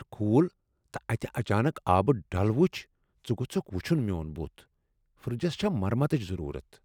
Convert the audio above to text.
کھول تہٕ اتہِ اچانک آبہٕ ڈل وُچھِ ژٕ گوژُھكھ وُچُھن میون بُتھ ۔فریجس چھےٚ مرمتٕچ ضروٗرت۔